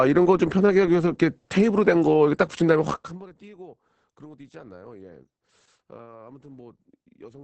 이런 거 좀 편하게 하기 위해서 이렇게 테이블로된 거 딱 붙인 다음에 확 한 번에 띄고 그런 것도 있지 않나요? 예. 아, 아무튼 뭐